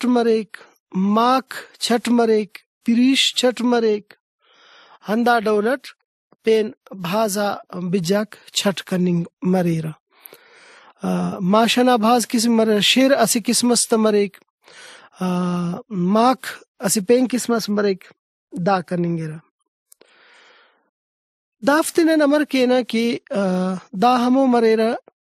مریک ماک چھٹ مریک پریش چھٹ مریک ہندا ڈول اٹ پین بھازا بِجاک چھٹ کننگ مریرہ۔ ماش ئنا بھاز قسم مریرہ شِر اسہ قسم ئس تہ ماک اسہ پین قسم ئس مریک دا کننگرہ۔ دافتے نن امر کینہ کہ دا ہمو مریرہ